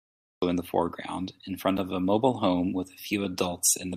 in the foreground in front of a mobile home with a few adults in the